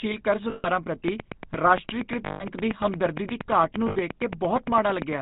ਕਰਜ਼ਦਾਰਾਂ ਪ੍ਰਤੀ ਰਾਸ਼ਟਰੀਕ੍ਰਿਤ ਬੈਂਕ ਦੀ ਹਮਦਰਦੀ ਦੀ ਘਾਟ ਨੂੰ ਦੇਖ ਕੇ ਬਹੁਤ ਮਾੜਾ ਲੱਗਿਆ।